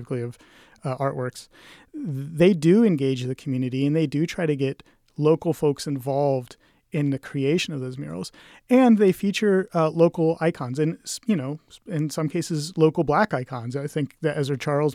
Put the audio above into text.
of uh, artworks, they do engage the community and they do try to get local folks involved in the creation of those murals, and they feature uh, local icons, and you know, in some cases, local black icons. I think the Ezzard Charles